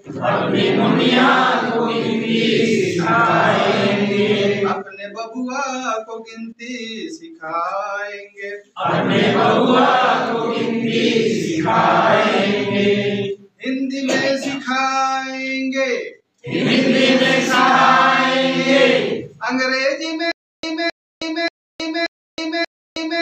अपनी मुनिया को गिनती सिखाएंगे बबुआ को गिनती सिखाएंगे अपने बबुआ को गिनती सिखाएंगे हिंदी में सिखाएंगे हिंदी में सिखाएंगे अंग्रेजी में